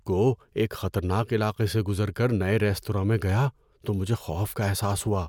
کو ایک خطرناک علاقے سے گزر کر نئے ریستوراں میں گیا تو مجھے خوف کا احساس ہوا۔